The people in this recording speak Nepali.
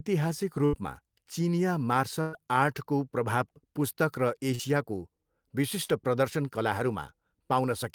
ऐतिहासिक रूपमा, चिनियाँ मार्सल आर्टको प्रभाव पुस्तक र एसियाको विशिष्ट प्रदर्शन कलाहरूमा पाउन